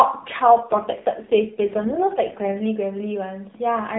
child protector safe background you know those like Gravery Gravery ones ya I